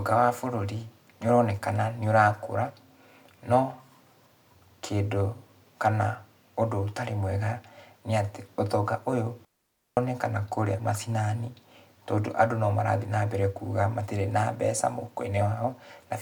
wa bũrũri nĩũronekana nĩũrakũra, no kĩndũ kana ũndũ ũtarĩ mwega nĩatĩ, ũtonga ũyũ ndũronekana kũrĩa macinani, tondũ andũ no marathiĩ nambere kuga matirĩ na mbeca mũhuko-inĩ wao, na